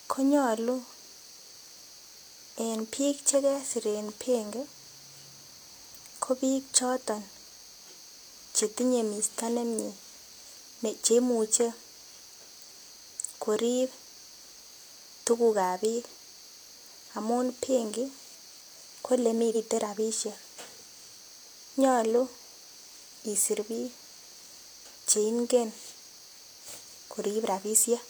konyolu en biik chekesir eng benki ko biik choton chetinye misto nemie cheimuche korip tukuk ap biik amun benki kolemiten rapishek nyolu isir biik cheingen korip ropisiek.